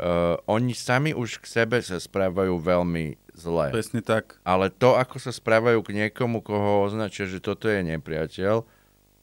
oni sami už k sebe sa správajú veľmi zle. Presne tak. Ale to, ako sa správajú k niekomu, koho označia, že toto je nepriateľ,